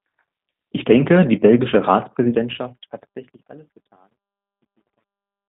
Ich denke, die belgische Ratspräsidentschaft hat tatsächlich alles getan, was sie tun konnte.